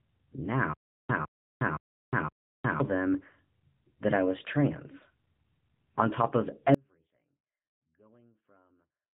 Now, them that I was trans. On top of